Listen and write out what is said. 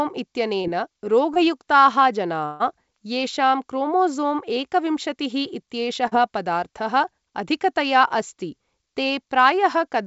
इत्यनेन रोगयुक्ताः जनाः, येषां क्रोमोसों एकविंशतिः इत्येषः पदार्थः अधिकतया अस्ति, ते प्रायः